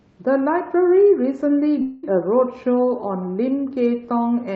the library recently a roadshow on Lim Kay Tong